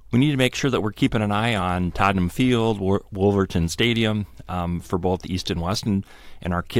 we need to make sure that we're keeping an eye on Tottenham Field, Wolverton Stadium um, for both East and West. And, and our kids